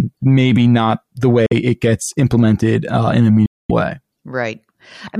maybe not the way it gets implemented uh, in a meaningful way. Right. I